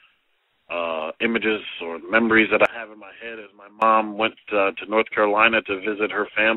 uh, images or memories that I have in my head as my mom went uh, to North Carolina to visit her